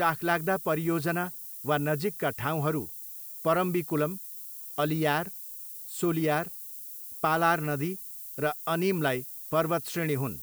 चाखलाग्दा परियोजना वा नजिकका ठाउँहरू परम्बिकुलम, अलियार, सोलियार, पालार नदी र अनीमलाई पर्वतश्रेणी हुन्।